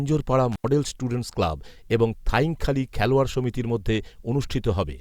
Kanjarpara model students club এবং থাইংখালী খেলোয়াড় সমিতির মধ্যে অনুষ্ঠিত হবে